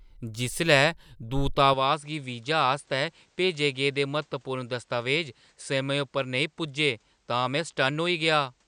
जिसलै दूतावास गी वीज़े आस्तै भेजे गेदे म्हत्तवपूर्ण दस्तावेज समें उप्पर नेईं पुज्जे तां में सटन्न होई गेआ।